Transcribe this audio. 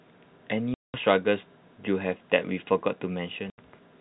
any struggles you have that we forgot to mention